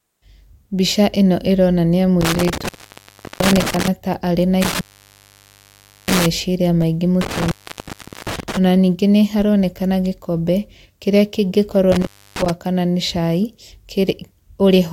Mbica ĩno ĩronania ta arĩ na meciria maingĩ na ningĩ neharonekana gĩkombe, kĩrĩa kĩngĩkorwo kana nĩ cai, kĩrĩ, ũrĩ